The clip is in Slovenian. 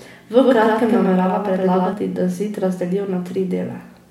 V kratkem namerava predlagati, da zid razdelijo na tri dele.